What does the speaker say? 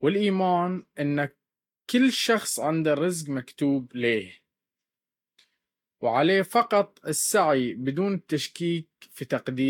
والايمان انك كل شخص عنده رزق مكتوب ليه وعليه فقط السعي بدون التشكيك في تقدير